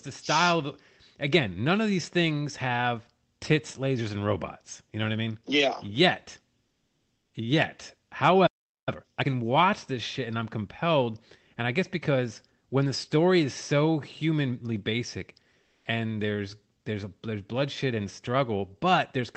the style of, again, none of these things have tits, lasers, and robots. You know what I mean? Yeah. Yet, yet, however, I can watch this shit and I'm compelled. And I guess because when the story is so humanly basic, and there's there's a, there's bloodshed and struggle, but there's